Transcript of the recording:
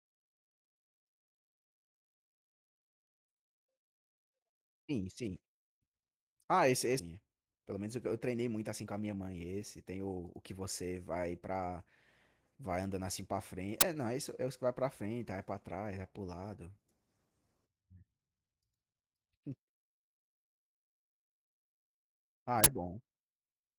Sim, sim. Ah, esse, esse assim. Pelo menos eu, eu treinei muito assim com a minha mãe. Esse tem o, o que você vai pra. Vai andando assim pra frente. É, não, é isso, é os que vai pra frente, vai pra trás, vai pro lado. Ah, é bom.